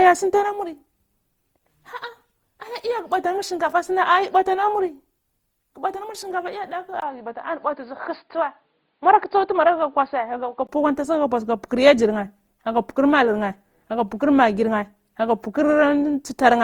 ya sonta la. uri haa iya asuna ga bwata lamuri shin kaya ah yi bwata lamori ghu bwatalamur shikaga a daku and pwa tsuwai muar kitsi akwa ntasai aga putor yajir nheh kaga pukur malur nheh kaga pofeur magg nheh kaga putor ntsitar